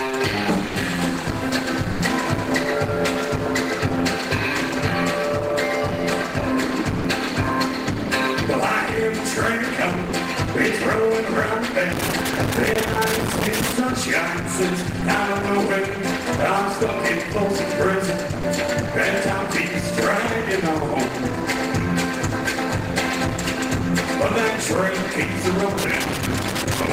Well, I hear the train come, it's rolling around the bend. And I ain't seen the sunshine since down on the wind. I'm stuck in close to prison. train keeps rolling